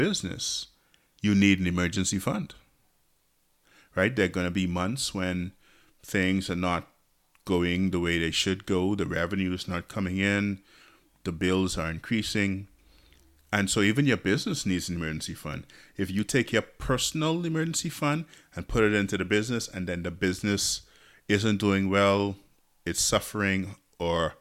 business, you need an emergency fund. Right? There are going to be months when things are not going the way they should go, the revenue is not coming in, the bills are increasing. And so even your business needs an emergency fund. If you take your personal emergency fund and put it into the business and then the business isn't doing well, it's suffering or,